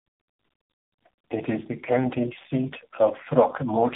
It is the county seat of Throckmorton